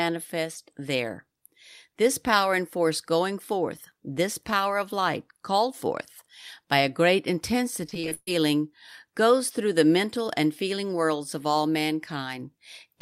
manifest there. This power and force going forth, this power of light called forth by a great intensity of feeling, goes through the mental and feeling worlds of all mankind,